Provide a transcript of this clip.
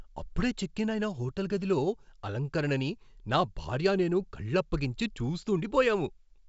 అప్పుడే check in అయిన hotel గదిలో అలంకరణని, నా భార్య నేను, కళ్ళప్పగించి చూస్తూండిపోయాము.